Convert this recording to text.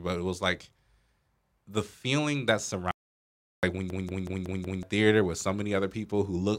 but it was like the feeling that surrounded Like when theater with so many other people who looked